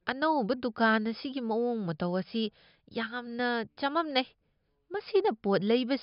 ꯑꯅꯧꯕ ꯗꯨꯀꯥꯟ ꯑꯁꯤꯒꯤ ꯃꯑꯣꯡ ꯃꯇꯧ ꯑꯁꯤ ꯌꯥꯝꯅ ꯆꯃꯝꯅꯩ ꯫ ꯃꯁꯤꯅ ꯄꯣꯠ